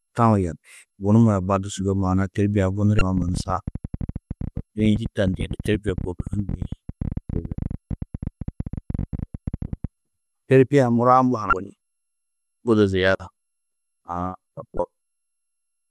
tau yerriĩ. Bunumodi baddu sûgoi maana-ã têrbie-ã gunuri nuwo mannu saab. To kuĩ Têrbie-ã muro ôwonni budi ziyeda, Aã to koo.